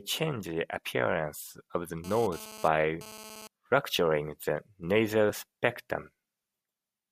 changed the appearance of the nose by fracturing the nasal septum.